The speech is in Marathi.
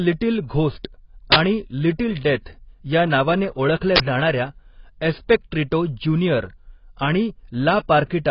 लिटिल घोस्ट' आणि 'लिटिल डेथ' या नावाने ओळखल्या जाणार्या एस्पेक्ट्रिटो ज्युनियर आणि ला पार्किटा